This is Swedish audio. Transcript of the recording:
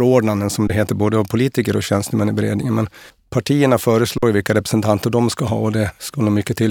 förordnanden, som det heter, både av politiker och tjänstemän i beredningen. Men partierna föreslår vilka representanter de ska ha och det ska nog mycket till